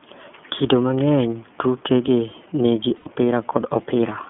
Kido mang�eny, tuke gi nigi opira kod opira